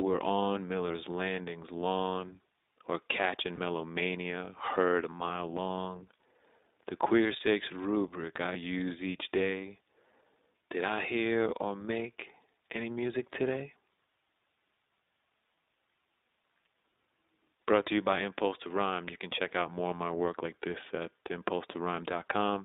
we're on Miller's Landing's lawn or catching MeloMania heard a mile long, the queer sex rubric I use each day. Did I hear or make any music today? Brought to you by Impulse to Rhyme. You can check out more of my work like this at impulsetorhyme.com.